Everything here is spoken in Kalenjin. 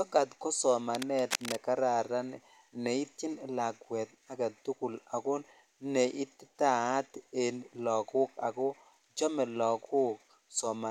sokat ko somsnet ne kararan neityin lakwet agetul ako neititayat en lakok chome lakok